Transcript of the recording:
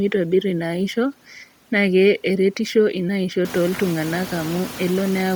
pitobir enaisho naa eretisho inaisho toltunganak amu elo neaku